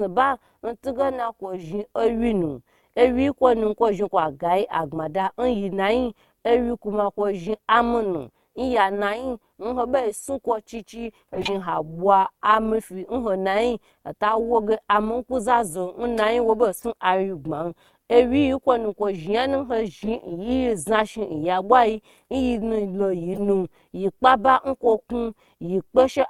snuba n tugana kozhni awyenu awyeyi konu kozhni kwagami agbmada n nasnuba awye kuma kozhni amyinu n yanayi n hobo snuko chi chi hozhin habwa amyi n honayi hoto wogye amyi kuzazo n honayi n hobyi snu amyigbma awyeyi konu kozhni o nyanu n yi zhnahi n yabwyi n milo yinu yi kpaba n kokwu